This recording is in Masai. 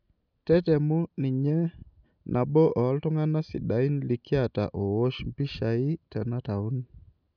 Tetemu ninye, nabo oo iltung'ana sidain likiata oowosh pishai tena taon.